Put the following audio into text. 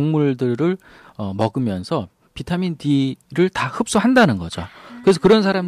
동물들을 어, 먹으면서 비타민 D를 다 흡수한다는 거죠. 그래서 그런